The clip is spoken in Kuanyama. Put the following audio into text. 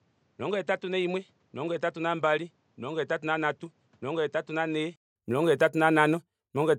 omilongo hetatu naimwe omilongo hetatu nambali omilongo hetatu nanhatu omilongo hetatu nanhee omilongo hetatu nanhano omilongo